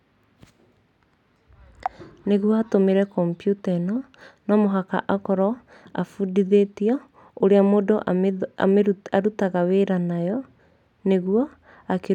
Nĩguo atũmĩre kompiuta ĩno, no mũhaka akorwo abundithĩtio ũrĩa mũndũ arutaga wĩra nayo, nĩguo